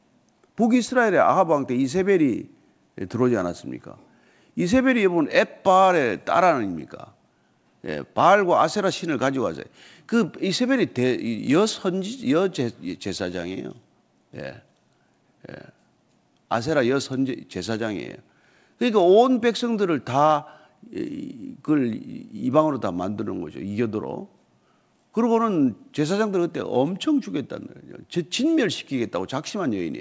북이스라엘의 아합 왕때 이세벨이 들어오지 않았습니까? 이세벨이 여러분 엣바알의 딸 아닙니까? 예, 바알과 아세라 신을 가지고 가세요. 그 이세벨이 여선지 여제사장이에요. 예, 예. 아세라 여선 제사장이에요. 그러니까 온 백성들을 다 그걸 이방으로 다 만드는 거죠. 이교도로. 그러고는 제사장들 그때 엄청 죽였다는 거죠. 진멸시키겠다고 작심한 여인이에요.